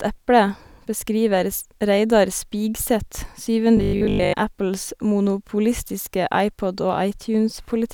eple" beskriver Reidar Spigseth 7. juli Apples monopolistiske iPod- og iTunes-politikk.